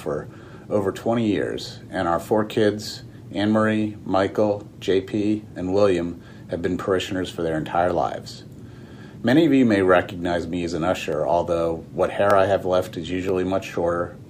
for over 20 years, and our four kids, Anne Marie, Michael, JP, and William, have been parishioners for their entire lives. Many of you may recognize me as an usher, although what hair I have left is usually much shorter,